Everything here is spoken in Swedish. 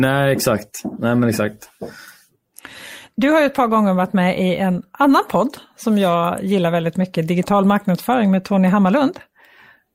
Nej, exakt. Nej, men exakt. Du har ju ett par gånger varit med i en annan podd som jag gillar väldigt mycket, Digital marknadsföring med Tony Hammarlund.